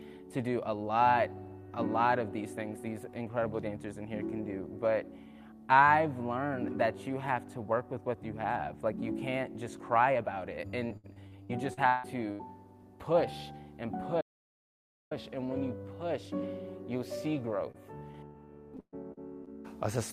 to do a lot, a lot of these things these incredible dancers in here can do. But I've learned that you have to work with what you have. Like you can't just cry about it and you just have to push and push push. And when you push, you'll see growth. As a